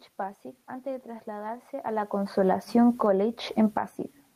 Pasig" antes de trasladarse a "La Consolación College" en Pasig.